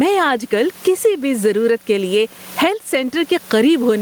میں آج کل کسی بھی ضرورت کے لیے ہیلتھ سینٹر کے قریب ہونے